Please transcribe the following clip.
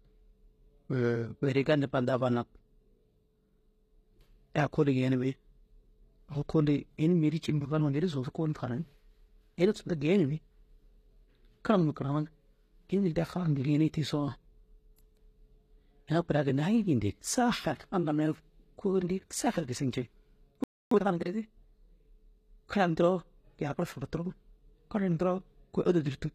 Uuũ mêri ai gali da bal nak ai kôoli geenimi ini kôoli mêri zuntu cî numa ru kôoli tirimmi mêri zuntu farimmi ini zuntu kôoli geenimmi kara numa karan ini intayi